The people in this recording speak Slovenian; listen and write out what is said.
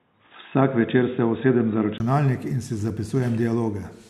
Vsak večer se usedem za računalnik in si zapisujem dialoge.